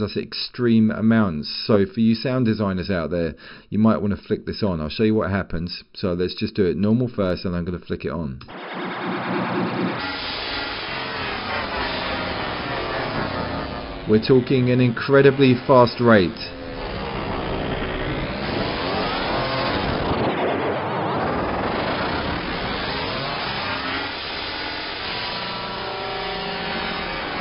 us extreme amounts. So for you sound designers out there, you might want to flick this on. I'll show you what happens. So let's just do it normal first and I'm going to flick it on. We're talking an incredibly fast rate.